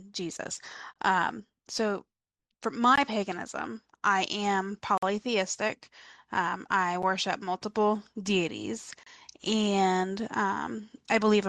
Jesus. Um, so for my paganism, I am polytheistic. Um, I worship multiple deities, and um, I believe